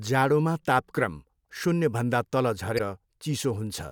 जाडोमा तापक्रम शून्यभन्दा तल झरेर चिसो हुन्छ।